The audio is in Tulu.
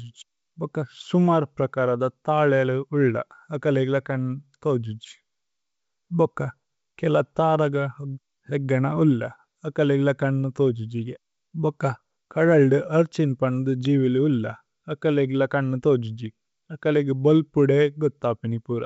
തോജുഛി ഭോക। സുമര് പ്രകരദ ഥലേല ഉല്ല അകലേഗ്ല കന്ന്। തോജുഛി ഭോക കേല ഥരഗ ഹേഗ്ഗന ഉല്ല। അകലേഗ്ല കന്ന് തോജുഛിഗേ ഭോക കദല്ദു അര്ഛിന്। പന്ദു ജിവി ഉല്ല അകലേഗ്ല കന്ന് തോജുഛി। അകലേഗു ബോല്പുദേ ഗോതപിനി പുര।